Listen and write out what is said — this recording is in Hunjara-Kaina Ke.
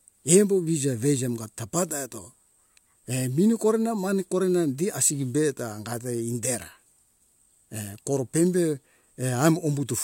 embo wiza beiza tapa ta eto err mini kore na mane kore na di asigi be ta angate indera err koro pembe err amu umbuto